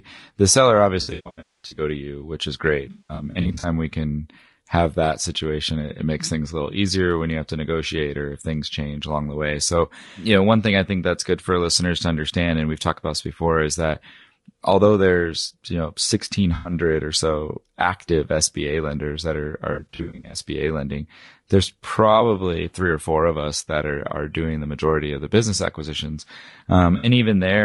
the seller obviously wanted it to go to you, which is great. Um, anytime we can have that situation it, it, makes things a little easier when you have to negotiate or if things change along the way so you know one thing i think that's good for listeners to understand and we've talked about this before is that although there's you know 1600 or so active sba lenders that are, are doing sba lending there's probably three or four of us that are, are doing the majority of the business acquisitions um, and even there